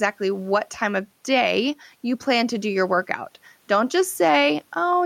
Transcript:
exactly what time of day you plan to do your workout. Don't just say, "Oh,